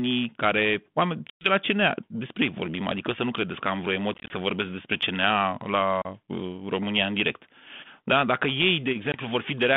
care... Oameni, cei la CNA, despre ei vorbim, adică să nu credeți că am vreo emoție să vorbesc despre CNA la uh, România în direct. Da? Dacă ei, de exemplu, vor fi de rea